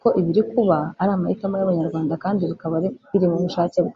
ko ibiri kuba ari amahitamo y’Abanyarwanda kandi bikaba biri mu bushake